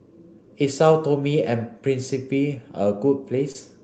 is Sao Tome and Principe a good place